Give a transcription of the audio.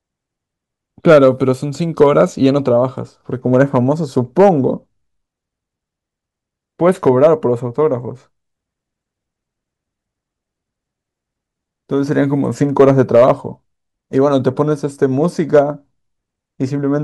Claro, pero son cinco horas y ya no trabajas, porque como eres famoso, supongo. puedes cobrar por los autógrafos. Entonces serían como cinco horas de trabajo. Y bueno, te pones este música y simplemente